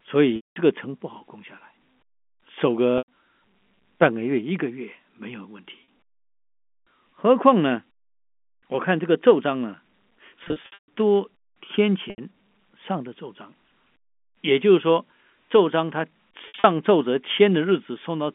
所以这个城不好攻下来，守个半个月、一个月没有问题。何况呢？我看这个奏章啊，是十多天前上的奏章，也就是说，奏章他上奏折签的日子送到